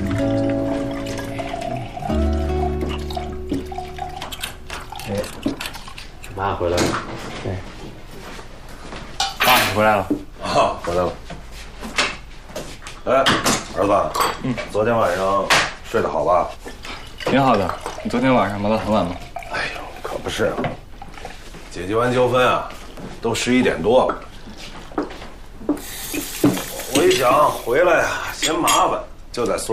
十一点多了，我一想回来呀，嫌麻烦，就在所